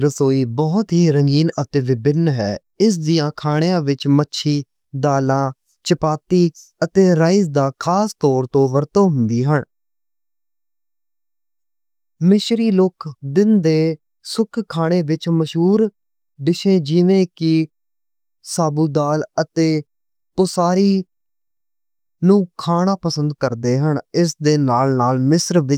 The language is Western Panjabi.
رسوئی بہت ہی رنگین اتے وکھری اے۔ اس دیاں کھانیاں وچ دالاں، چپاتی اتے رائس دا خاص طور تے ورتوں ہوندی نیں۔ مصری لوگ دن دے سک کھانے وچ مشہور ڈشاں جیویں کہ کوشری، فول مدامس اتے فلافل نوں کھانا پسند کردے نیں۔ اس دے نال نال مصر وچ